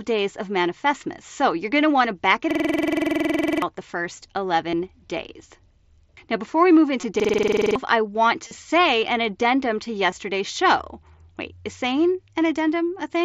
Days of Manifestmas. So you're going to want to back it out the first 11 days. Now, before we move into day I want to say an addendum to yesterday's show. Wait, is saying an addendum a thing?